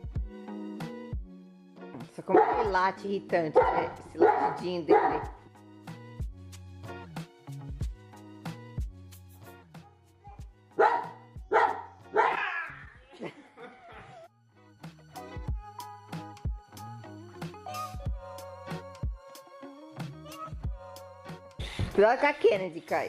Nossa, como ele é late irritante, né? Esse latidinho dele. Pior que a Kennedy, cai.